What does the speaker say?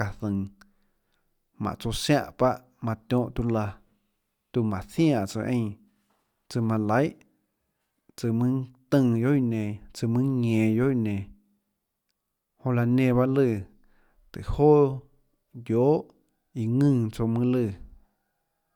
ziánhã bahâ manã tionhâ tiuâ laã tiuã manã ziaè tsouã eínã tsøã manã laihà tsøã mønâ tønã guiohà iã nenã tsøã mønâ ñenå guiohà iã nenã jonã laã nenã bahâ lùã tùhå joà guiohà iã ðùnã tsouã mønâ lùã.